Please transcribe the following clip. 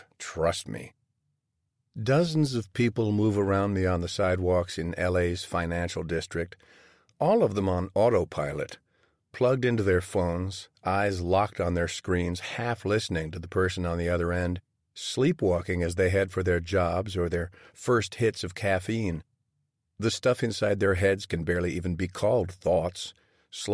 Trust me. Dozens of people move around me on the sidewalks in LA's financial district, all of them on autopilot, plugged into their phones, eyes locked on their screens, half listening to the person on the other end, sleepwalking as they head for their jobs or their first hits of caffeine. The stuff inside their heads can barely even be called thoughts